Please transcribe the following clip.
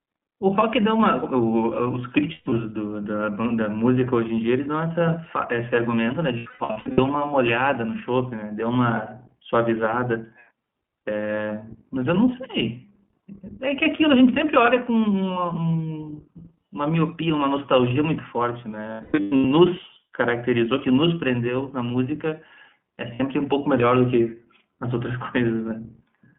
O rock dá uma. o- os críticos do- da, ban- da música hoje em dia, eles dão essa, fa- esse argumento, né, de que o rock deu uma molhada no chopp, né, deu uma suavizada. Mas eu não sei. É que aquilo, a gente sempre olha com uma, um- uma miopia, uma nostalgia muito forte, né? Aquilo que nos caracterizou, que nos prendeu na música, é sempre um pouco melhor do que as outras coisas, né?